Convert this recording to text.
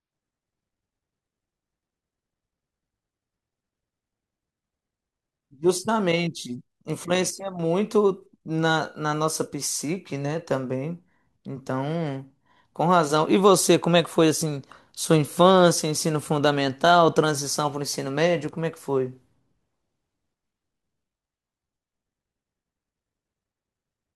Justamente, influencia muito na, na nossa psique, né? Também. Então, com razão. E você, como é que foi assim? Sua infância, ensino fundamental, transição para o ensino médio, como é que foi?